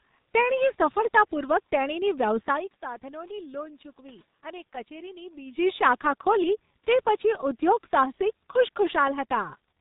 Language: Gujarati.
તેણીએ સફળતાપૂર્વક તેણીની વ્યવસાયિક સાધનોની લોન ચૂકવી અને કચેરીની બીજી શાખા ખોલી તે પછી ઉદ્યોગસાહસિક ખુશખુશાલ હતાં.